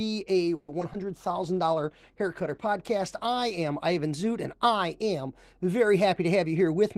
Be a $100,000 Haircutter Podcast. I am Ivan Zoot, and I am very happy to have you here with